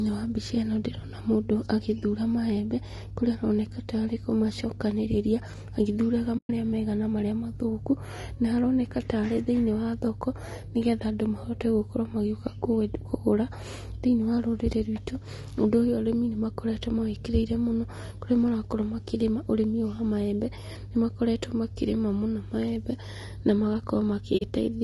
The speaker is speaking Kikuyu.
wa mbica ĩno ndĩrona mũndũ agĩthuura mahembe, kũrĩa aroneka tarĩ kũmacokanĩrĩria agĩthuraga marĩa mega na marĩa mathũku, na aroneka tarĩ thĩinĩ wa thoko, nĩgetha andũ mahote gũkorwo magĩũka kũgũra. Thĩinĩ wa rũrĩrĩ rwitũ, ũndũ ũyũ arĩmi nĩ makoretwo mawĩkĩrĩire mũno, kũrĩa marakorwo makĩrĩma ũrĩmi ũyũ wa maembe, nĩ makoretwo makĩrĩma mũno maembe, na magakorwo magĩĩteithia